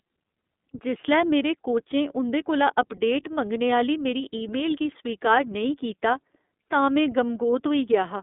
जिसलै मेरे कोचें उं'दे कोला अपडेट मंगने आह्‌ली मेरी ईमेल गी स्वीकार नेईं कीता तां में गमगोत होई गेआ हा।